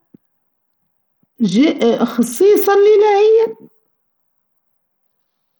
جاء خصيصا ليلا هيا